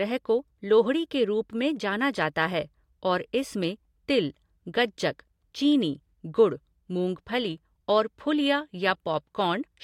को लोहड़ी के रूप में जाना जाता है और इसमें तिल, गच्चक, चीनी, गुड़, मूंगफली और फुलिया या पॉपकॉर्न